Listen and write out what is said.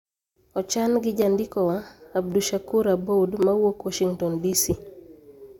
Ochan gi jandikowa, Abdushakur Aboud, mawuok Washington, DC.